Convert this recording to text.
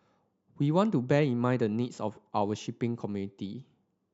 we want to bear in mind the needs of our shipping community